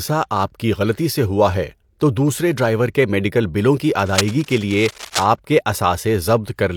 آپ کی غلطی سے ہوا ہے تو دوسرے ڈرائیور کے میڈیکل بلوں کی ادائیگی کے لیے آپ کے اثاثے ضبط کر